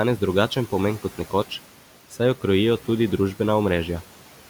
danes drugačen pomen kot nekoč, saj jo krojijo tudi družbena omrežja.